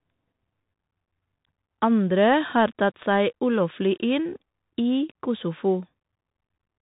Andre har tatt seg ulovlig inn i Kosovo.